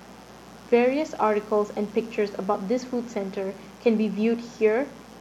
various articles and pictures about this food centre can be viewed here